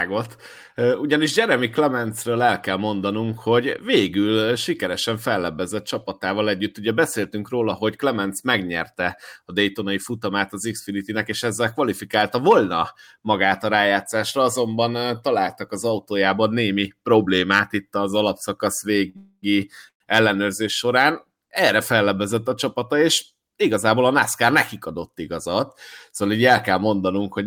ugyanis Jeremy Clementsről el kell mondanunk, hogy végül sikeresen fellebbezett csapatával együtt, ugye beszéltünk róla, hogy Clemens megnyerte a Daytonai futamát az Xfinity-nek, és ezzel kvalifikálta volna magát a rájátszásra, azonban találtak az autójában némi problémát itt az alapszakasz végi ellenőrzés során, erre fellebezett a csapata, és igazából a NASCAR nekik adott igazat, szóval így el kell mondanunk, hogy